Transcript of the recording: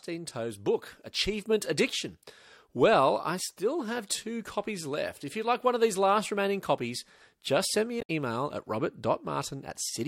Toh's book, Achievement Addiction. Well, I still have two copies left. If you'd like one of these last remaining copies, just send me email at robert.martin at